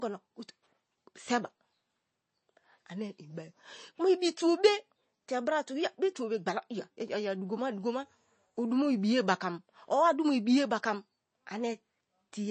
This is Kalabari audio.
ogono kotoko-to sèba kruma ibi tubo bé ya bi tubo be gbala yayaya dugo ma dugoma o du̠mo ibiye bakam or a dumo ibiye bakam or a dumo ibiye bakam ane̠ tu